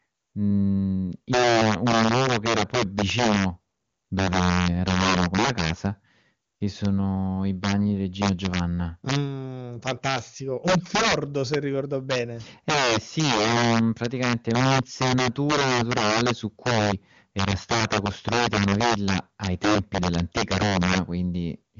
mh, mm, in un luogo che era poi vicino dove eravamo con la casa che sono i bagni di Regina Giovanna. Mm, fantastico, un fiordo se ricordo bene. Eh sì, è un, praticamente un'insenatura naturale su cui era stata costruita una villa ai tempi dell'antica Roma, quindi